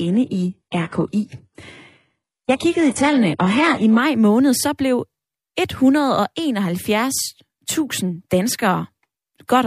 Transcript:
ende i RKI. Jeg kiggede i tallene, og her i maj måned, så blev 171.000 danskere, godt